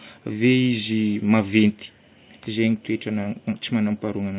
Ave izy maventy. Izay no toetra na- tsy manam-paharoa